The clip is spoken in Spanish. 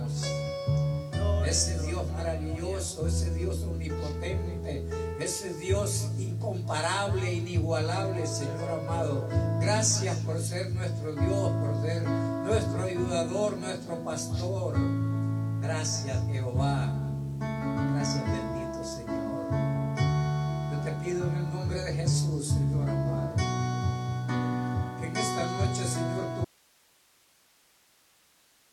Ese Dios maravilloso, ese Dios omnipotente ese Dios incomparable, inigualable, Señor amado. Gracias por ser nuestro Dios, por ser nuestro ayudador, nuestro pastor. Gracias, Jehová. Gracias, bendito Señor. Yo te pido en el nombre de Jesús, Señor amado, que en esta noche, Señor,